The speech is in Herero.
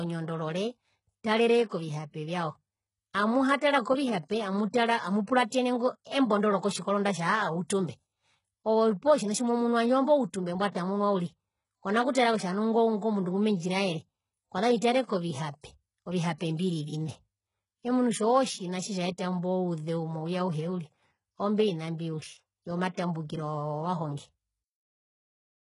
ozonyondorore tarere kovihape vyao muhatara kovihape amutara amupuratene kembo ndi rokotjikoro aahaa mutumbe ove opuwo mbimomunu handje oombo utumbe mbwatamunwa uriri kona kutara kutja ingo mundu ngumendjiraere kwaza hitare kovihape ovihape mbiri vine memunu kutja ootjina tjitjaeta imbouzeu mouye auhe uri oombi ovina mbi vyomatambukiro wovahonge.